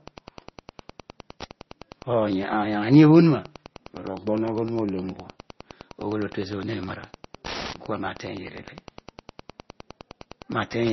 ohurai oruogha ohogho ohuroa oloro obho oghol onuroa oloro obho oghol otuezoor heroara kuaroa teny ekele nroteny